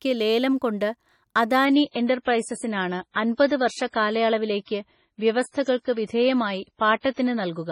ലേലം കൊണ്ട് അദാനി എന്റർപ്രൈസസ്സിനാണ് അൻപത് വർഷ കാലയളവിലേയ്ക്ക് വ്യവസ്ഥകൾക്ക് വിധേയമായി പാട്ടത്തിന് നല്കുക.